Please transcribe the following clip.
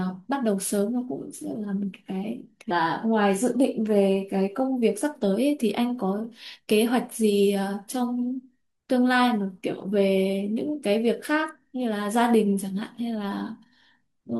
ờ, bắt đầu sớm nó cũng sẽ là một cái là ngoài dự định về cái công việc sắp tới ấy, thì anh có kế hoạch gì ờ, trong tương lai mà kiểu về những cái việc khác như là gia đình chẳng hạn hay là ờ,